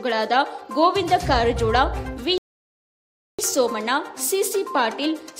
Govinda Karjol V Somanna C C Patil